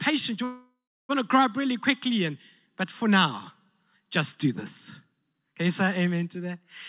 impatient, you want to grow up really quickly, and but for now, just do this. Can you say amen to that?